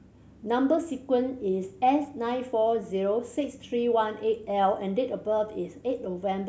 number sequence is S nine four zero six three one eight L and date of birth is eight November